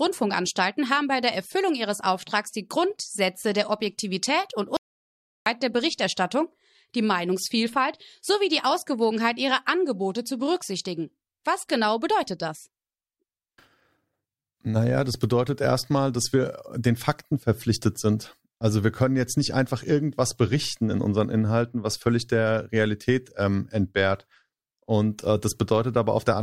Rundfunkanstalten haben bei der Erfüllung ihres Auftrags die Grundsätze der Objektivität und Unparteilichkeit der Berichterstattung, die Meinungsvielfalt sowie die Ausgewogenheit ihrer Angebote zu berücksichtigen. Was genau bedeutet das? Naja, das bedeutet erstmal, dass wir den Fakten verpflichtet sind. Also wir können jetzt nicht einfach irgendwas berichten in unseren Inhalten, was völlig der Realität ähm, entbehrt. Und äh, das bedeutet aber auf der